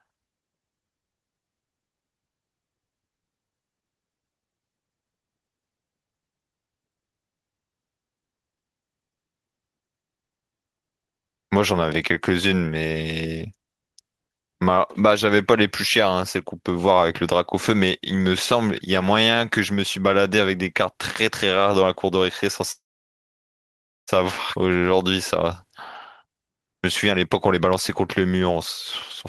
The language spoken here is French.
Moi j'en avais quelques-unes mais Bah, bah, j'avais pas les plus chères, hein, celles qu'on peut voir avec le drac au feu, mais il me semble, il y a moyen que je me suis baladé avec des cartes très très rares dans la cour de récré sans savoir aujourd'hui ça va. Je me souviens à l'époque on les balançait contre le mur, on s- on s'en